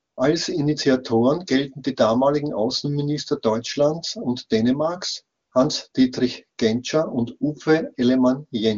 Als Initiatoren gelten die damaligen Außenminister Deutschlands und Dänemarks, Hans-Dietrich Genscher und Uffe Ellemann-Jensen.